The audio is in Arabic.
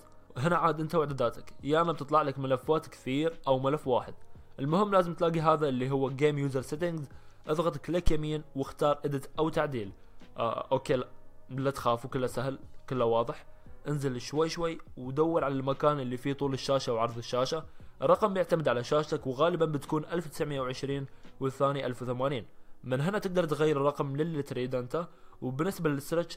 هنا عاد انت واعداداتك يا يعني بتطلع لك ملفات كثير او ملف واحد المهم لازم تلاقي هذا اللي هو جيم يوزر سيتنجز اضغط كليك يمين واختار ادت او تعديل آه اوكي لا, لا تخافوا كله سهل كله واضح انزل شوي شوي ودور على المكان اللي فيه طول الشاشه وعرض الشاشه الرقم بيعتمد على شاشتك وغالبا بتكون 1920 والثاني 1080 من هنا تقدر تغير الرقم للي تريد انت وبالنسبة للسيرش